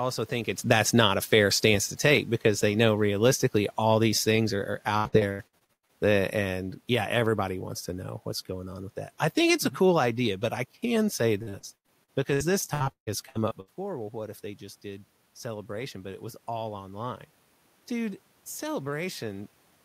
also think it's that's not a fair stance to take because they know realistically all these things are, are out there and yeah, everybody wants to know what's going on with that. I think it's a mm-hmm. cool idea, but I can say this because this topic has come up before. Well, what if they just did celebration, but it was all online? Dude, celebration